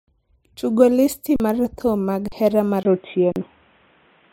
tugo listi mar thum mag hera mar otieno